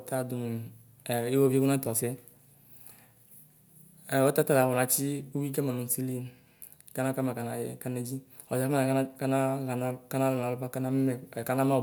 ɔta dunuɛ iwovi kɔnatu ɔsɛ. Ɛ ɔtatala nafɔnatsi uyui kama nusili kana Kama kanaye kanedzi. Ɔtafɔna kana bakana kanaɣanalɔ numɛ akanama